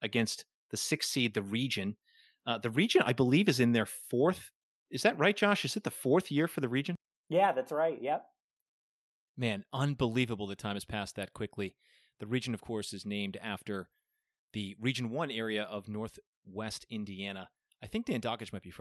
against the six seed, the region. Uh, the region, I believe, is in their fourth. Is that right, Josh? Is it the fourth year for the region? Yeah, that's right. Yep. Man, unbelievable the time has passed that quickly. The region, of course, is named after the Region 1 area of Northwest Indiana. I think Dan Dakich might be from